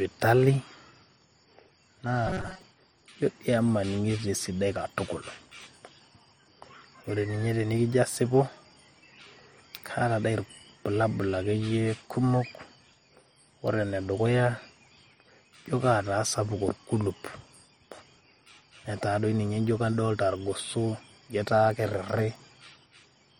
sipitali naa ijo doi emaning'ito esidai katukul ore ninye tenikijio asipu kaata dei irbulabul akeyie kumok ore enedukuya injio kataa sapuk orkulup netaa doi ninye ijio kadolta irgoso ajo ketaa kerriri